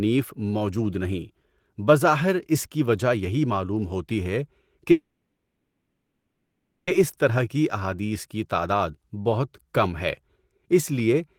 موجود نہیں، بظاہر اس کی وجہ یہی معلوم ہوتی ہے کہ اس طرح کی احادیث کی تعداد بہت کم ہے، اس لیے